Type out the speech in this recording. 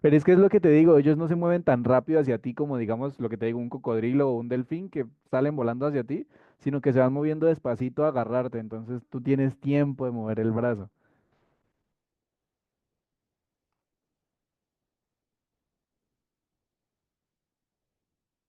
Pero es que es lo que te digo, ellos no se mueven tan rápido hacia ti como, digamos, lo que te digo, un cocodrilo o un delfín que salen volando hacia ti, sino que se van moviendo despacito a agarrarte. Entonces tú tienes tiempo de mover el brazo.